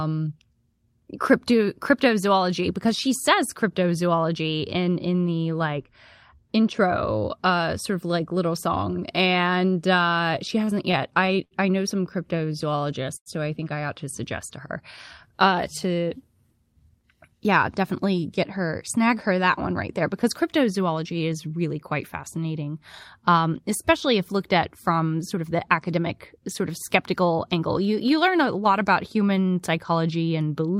um, crypto cryptozoology because she says cryptozoology in in the like intro uh sort of like little song and uh she hasn't yet i i know some cryptozoologists so i think i ought to suggest to her uh to yeah, definitely get her, snag her that one right there because cryptozoology is really quite fascinating, um, especially if looked at from sort of the academic, sort of skeptical angle. You you learn a lot about human psychology and